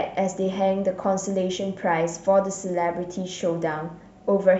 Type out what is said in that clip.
as they hang the consolation prize for the celebrity showdown over